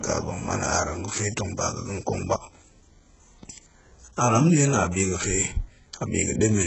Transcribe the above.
ka nkong ba, aram nɗe nnang abi ga̱fe a biga̱ɗemen,